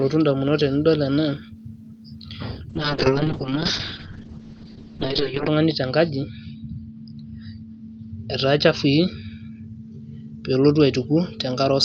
indamunot tenidol ena, naa nkilani kuna naitayio oltung'ani tenkaji, etaa chafui pelotu aituku tenkare